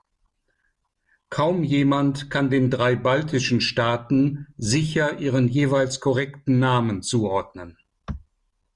Kaum jemand kann den drei baltischen Staaten sicher ihren jeweils korrekten Namen zuordnen.